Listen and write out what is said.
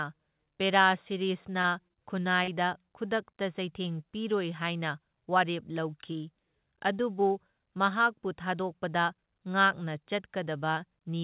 ꯄꯦꯔꯥꯁꯤꯔꯤꯁꯅ ꯈꯨꯟꯅꯥꯏꯗ ꯈꯨꯗꯛꯇ ꯆꯩꯊꯦꯡ ꯄꯤꯔꯣꯏ ꯍꯥꯢꯅ ꯋꯥꯔꯦꯞ ꯂꯧꯈꯤ, ꯑꯗꯨꯕꯨ ꯃꯍꯥꯛꯄꯨ ꯊꯥꯗꯣꯛꯄꯗ ꯉꯥꯛꯅ ꯆꯠꯀꯗꯕ